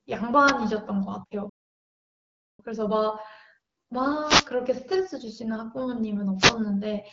양반이셨던 것 같아요. 그래서 막, 막 그렇게 스트레스 주시는 학부모님은 없었는데